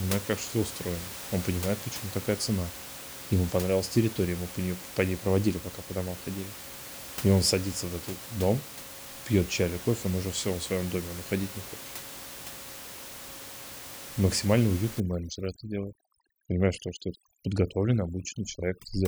понимает, как все устроено. Он понимает, почему такая цена – Ему понравилась территория, мы по, нее, по ней проводили, пока по домам ходили. И он садится в этот дом, пьет чай или кофе, он уже все, он в своем доме, он уходить не хочет. Максимально уютный менеджер это делает. Понимаешь, то, что это подготовленный, обученный человек. Сделал